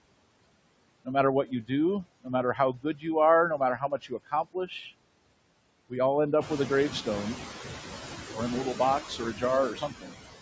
No matter what you do, no matter how good you are, no matter how much you accomplish, we all end up with a gravestone or in a little box or a jar or something.